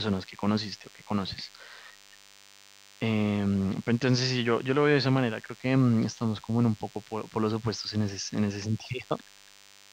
personas que conociste o que conoces. Em, pero entonces, sí, yo, yo lo veo de esa manera, creo que em, estamos como en un poco po- por, los opuestos en ese, en ese sentido.